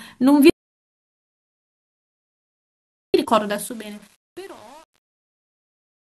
non viene ricordo adesso bene, però eh, la musica sostituisce